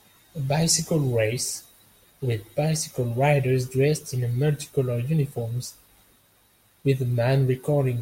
A bicycle race, with bicycle riders dressed in multicolor uniforms, with a man recording